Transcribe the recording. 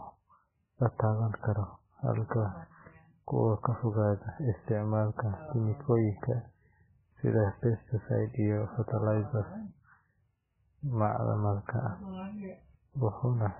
la taaban karo. Habkan wuxuu ka fogaadaa isticmaalka kiimikooyinka sida pesticides iyo fertilizers-ka macmalka ah, wuxuuna